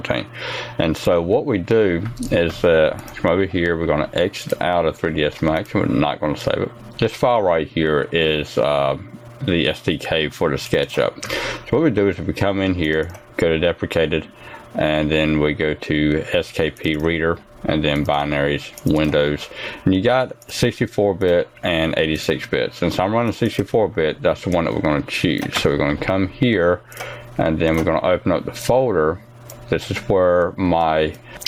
And so what we do is that from over here. We're going to exit out of 3ds Max. We're not going to save it. This file right here is uh, the SDK for the SketchUp. So what we do is we come in here, go to deprecated, and then we go to SKP Reader, and then binaries, Windows. And you got 64-bit and 86-bit. Since I'm running 64-bit, that's the one that we're going to choose. So we're going to come here, and then we're going to open up the folder. This is where my